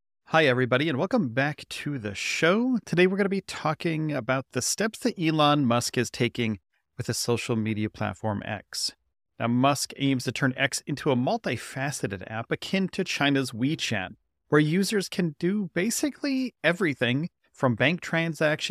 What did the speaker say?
Hi, everybody, and welcome back to the show. Today, we're going to be talking about the steps that Elon Musk is taking with his social media platform X. Now, Musk aims to turn X into a multifaceted app akin to China's WeChat, where users can do basically everything from bank transactions